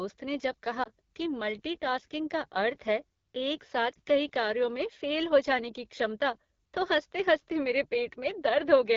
दोस्त ने जब कहा कि मल्टी टास्किंग का अर्थ है एक साथ कई कार्यों में फ़ेल हो जाने की क्षमता, तो हँसते हँसते मेरे पेट में दर्द हो गया!